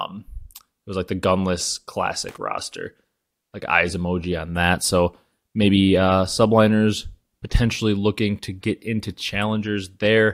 it was like the gunless classic roster, like eyes emoji on that. So maybe uh, subliners potentially looking to get into challengers there